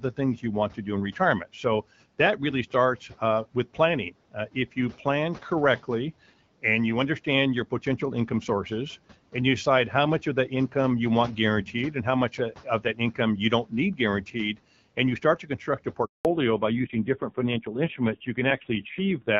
the things you want to do in retirement. So that really starts uh, with planning. Uh, if you plan correctly and you understand your potential income sources – and you decide how much of that income you want guaranteed and how much of that income you don't need guaranteed. And you start to construct a portfolio by using different financial instruments. You can actually achieve